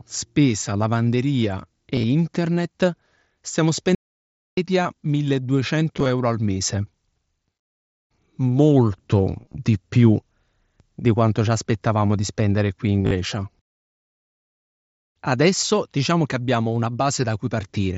spesa, lavanderia e internet stiamo spendendo media 1200 euro al mese. Molto di più di quanto ci aspettavamo di spendere qui in Grecia. Adesso diciamo che abbiamo una base da cui partire,